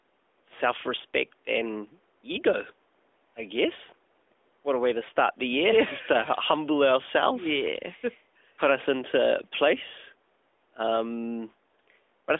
self respect and ego, I guess. What a way to start the year is to humble ourselves. Yeah. Put us into place. Um, but I